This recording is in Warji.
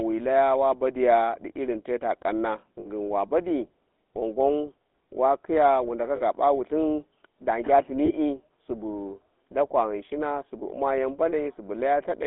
wi laya wa badiya di irin te ta kanna ghingin wa badiyi wan gwan wa khiya wu ndaka ga p`a wulthin dangya lthini subu lhkwa ghinshina subu u`ma yan mbanai subu laya lthadai